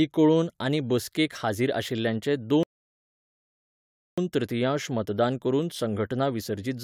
कळोवन आनी बसकेक हाजीर आशिल्ल्यांचें दोन तृतियांश मतदान करून संघटना विसर्जीत